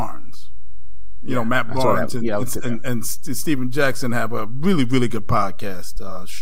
Barnes. You yeah, know, Matt Barnes and, yeah, and, and, and, Stephen Jackson have a really, really good podcast uh,